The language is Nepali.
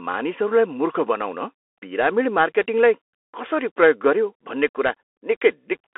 मानिसहरूलाई मूर्ख बनाउन पिरामिड मार्केटिङलाई कसरी प्रयोग गऱ्यो भन्ने कुरा निकै